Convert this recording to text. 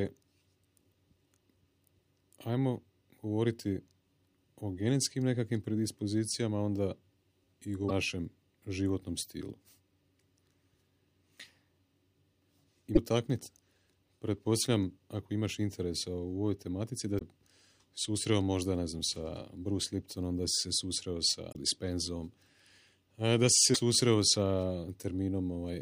Ajmo govoriti o genetskim nekakvim predispozicijama, onda i našem životnom stilu. I dotakniti, pretpostavljam, ako imaš interesa u ovoj tematici, da susreo možda, ne znam, sa Bruce Liptonom, da si se susreo sa Dispenzom, e, da si se susreo sa terminom ovaj,